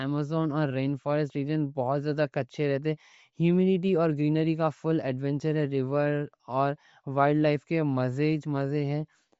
ایمازون اور رین فورسٹ ریجن بہت زیادہ کچے رہتے۔ ہمیڈیٹی اور گرینری کا فل ایڈونچر ہے۔ ریور اور وائلڈ لائف کے مزے ہی مزے ہیں